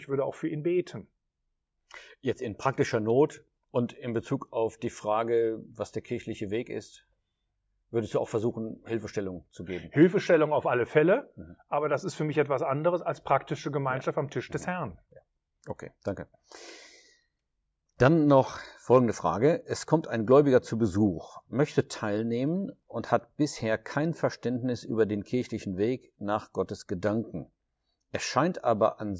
Ich würde auch für ihn beten. Jetzt in praktischer Not und in Bezug auf die Frage, was der kirchliche Weg ist, würdest du auch versuchen, Hilfestellung zu geben? Hilfestellung auf alle Fälle, mhm. aber das ist für mich etwas anderes als praktische Gemeinschaft ja. am Tisch des mhm. Herrn. Okay, danke. Dann noch folgende Frage. Es kommt ein Gläubiger zu Besuch, möchte teilnehmen und hat bisher kein Verständnis über den kirchlichen Weg nach Gottes Gedanken. Er scheint aber an